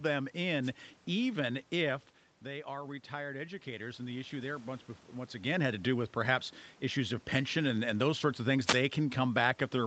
them in, even if they are retired educators. And the issue there, once, before, once again, had to do with perhaps issues of pension and, and those sorts of things. They can come back if they're a